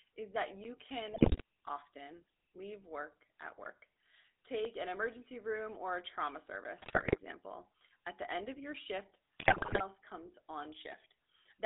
is that you can often leave work at work. Take an emergency room or a trauma service, for example. At the end of your shift, someone else comes on shift.